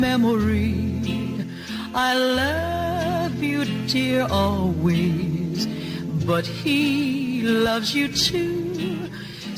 memory. I love you, dear, always, but he loves you too.